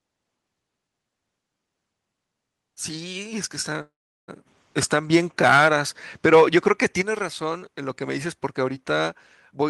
Sí, es que están, están bien caras, pero yo creo que tienes razón en lo que me dices porque ahorita voy,